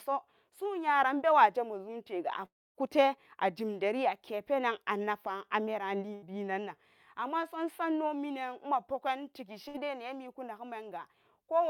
deso sunyaran nmaba zamu sumga afackote kepenon merale binnanan amma so gat minanma kuntigi sai dai iye nagumuga ku